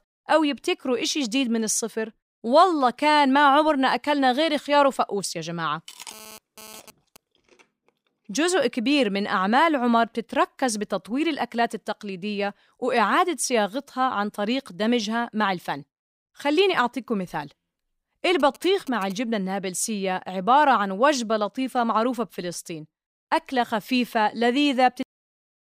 او يبتكروا إشي جديد من الصفر، والله كان ما عمرنا اكلنا غير خيار وفقوس يا جماعه. جزء كبير من أعمال عمر بتتركز بتطوير الأكلات التقليدية وإعادة صياغتها عن طريق دمجها مع الفن خليني أعطيكم مثال البطيخ مع الجبنة النابلسية عبارة عن وجبة لطيفة معروفة بفلسطين أكلة خفيفة لذيذة بتتاكل بالصيف